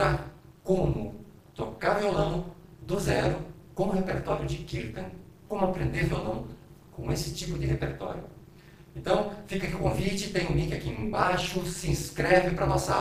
mostrar como tocar violão do zero com o repertório de Kirtan. Como aprender violão com esse tipo de repertório. Então, fica aqui o convite, tem um link aqui embaixo, se inscreve para nossa